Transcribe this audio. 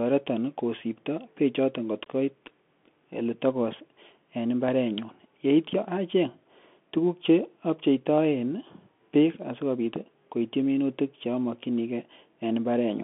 kotoreton kosipto beechoto kotkoit oletokos eng imbarenyun yeityo acheny tukuk cheapcheitoen beek sikopit koityi minutik chamokchinigei eng imbarenyun